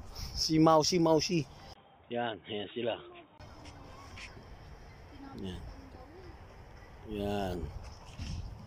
si Mausi Mausi yan ayan sila yan yan